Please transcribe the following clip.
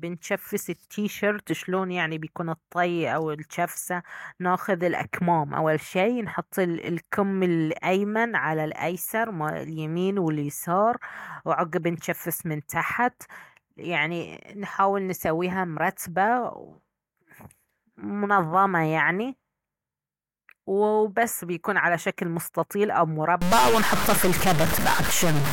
بنجفس التيشيرت شلون يعني بيكون الطي او الجفسة ناخذ الاكمام اول شي نحط الكم الايمن على الايسر واليمين واليسار وعقب نجفس من تحت يعني نحاول نسويها مرتبة منظمة يعني وبس بيكون على شكل مستطيل او مربع ونحطه في الكبت بعد شنو